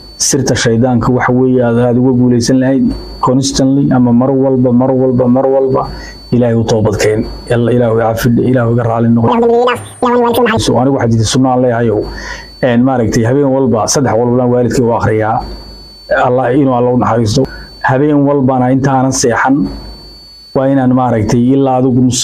sirta shaydaanka waxa weeye aad uga guulaysan lahayd constantly ama mar walba mar walba mar walba ilaahay u toobad keen ilaahu caafidhe ilaahu iga raali noqo ilaahu dembiga ii dhaaf ilaahu aniga waalidkay u naxariiso anigu waxaa jirta sunnaan leeyahayow maaragtay habeen walba saddex walbana waalidkay u akhriyaa allah inuu alla u naxariisto habeen walbana inta seexan waa inaan maaragtay ilaa adigu nusaac